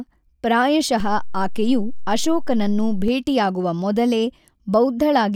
ಪ್ರಾಯಶಃ ಆಕೆಯು ಅಶೋಕನನ್ನು ಭೇಟಿಯಾಗುವ ಮೊದಲೇ